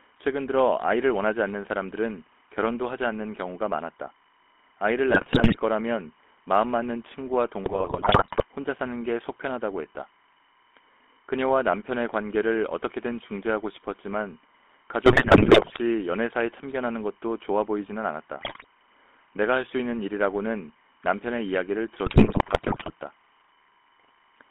최근 들어 아이를 원하지 않는 사람들은 결혼도 하지 않는 경우가 많았다. 아이를 낳지 않을 거라면 마음 맞는 친구와 동거하거나 혼자 사는 게 속편하다고 했다. 그녀와 남편의 관계를 어떻게든 중재하고 싶었지만 가족이 난데없이 연애사에 참견하는 것도 좋아 보이지는 않았다. 내가 할 수 있는 일이라고는 남편의 이야기를 들어주는 것밖에 없었다.